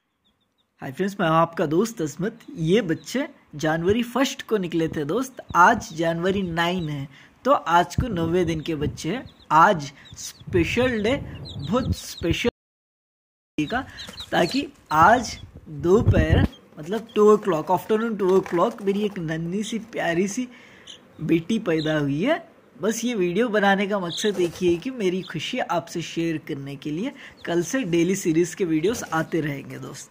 hi friends मैं आपका दोस्त असमत ये बच्चे जनवरी फर्स्ट को निकले थे दोस्त आज जनवरी नाइन है तो आज को नब्बे दिन के बच्चे हैं आज स्पेशल डे बहुत स्पेशल का ताकि आज दोपहर मतलब two o'clock afternoon two o'clock मेरी एक नन्ही सी प्यारी सी बेटी पैदा हुई है बस ये वीडियो बनाने का मकसद एक ही है कि मेरी खुशी आपसे शेयर करने के लिए कल से डेली सीरीज़ के वीडियोस आते रहेंगे दोस्त